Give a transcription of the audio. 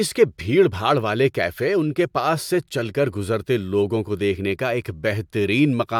کے بھیڑ بھاڑ والے کیفے ان کے پاس سے چل کر گزرتے لوگوں کو دیکھنے کا ایک بہترین مقام